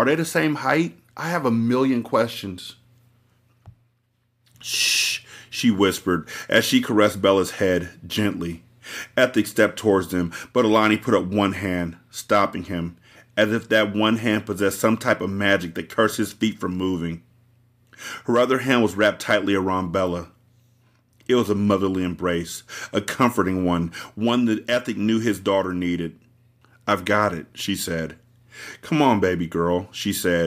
they the same height? I have a million questions. Shh, she whispered as she caressed Bella's head gently. Ethic stepped towards them, but Alani put up one hand, stopping him, as if that one hand possessed some type of magic that cursed his feet from moving. Her other hand was wrapped tightly around Bella. It was a motherly embrace, a comforting one, one that Ethic knew his daughter needed. I've got it, she said. Come on, baby girl, she said